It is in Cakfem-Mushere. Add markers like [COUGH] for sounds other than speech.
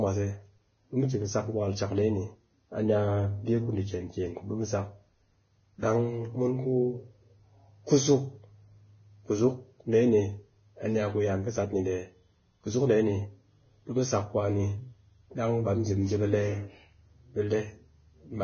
[UNINTELLIGIBLE] di mu ki sak gwakal chak dee ni. a nin mbi ku kiyen kiyen ku di mu sak, dang mun ku kuzuk, kuzuk dee ni a ni a mbi ku an ki sat ni dee, kuzuk dee ni, du mu sak kwani, dang mu ba mu ji, mu ji mu le, ba